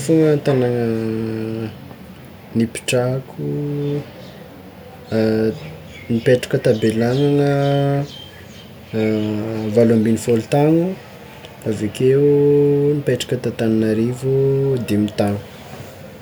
fôgna tagnana nipetrahako nipetraka ta Bealagnagna valo ambin'ny folo taogno avekeo nipetraka ta Tananarivo dimy taogno.